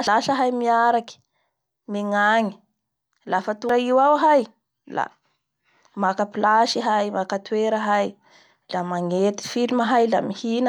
lasa ahay miaraky mengangy laf to, io ao ahay la maka place ahay -maka toera ahay la amangety ahayla mihina